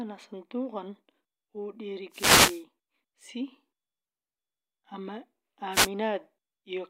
sanduuqan uu dhiirrigeliyaa is-aaminaad iyo